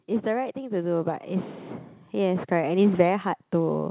is the right thing to do but is yes correct and is very hard to